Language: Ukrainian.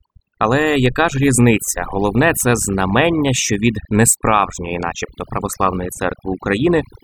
Але яка ж різниця? Головне це знамення, що від несправжньої, начебто православної церкви України,